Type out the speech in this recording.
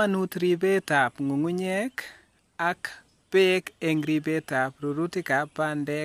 kamanut ribetab ng'ung'unyek ak beek en en ribetab rurutikab bandek